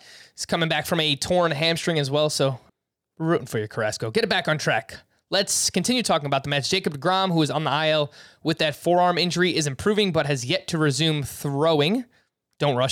He's coming back from a torn hamstring as well, so rooting for you, Carrasco. Get it back on track. Let's continue talking about the match. Jacob DeGrom, who is on the IL with that forearm injury, is improving but has yet to resume throwing. Don't rush